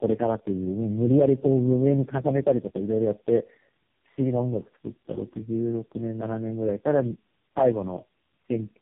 これからっていう時期に無理やりこう上に重ねたりとかいろいろやって、不思議な音楽作った66年、7年ぐらいから最後の、せん